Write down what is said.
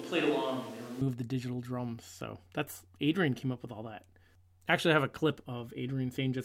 played along and they removed the digital drums, so that's Adrian came up with all that. Actually, I have a clip of Adrian saying just